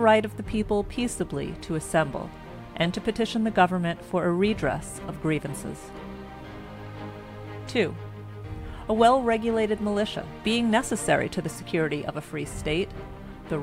right of the people peaceably to assemble, and to petition the government for a redress of grievances. 2 a well regulated militia being necessary to the security of a free state, the